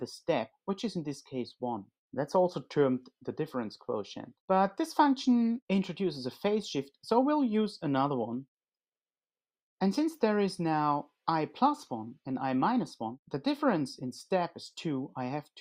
the step, which is in this case 1. That's also termed the difference quotient. But this function introduces a phase shift, so we'll use another one. And since there is now i plus 1 and i minus 1, the difference in step is 2, I have to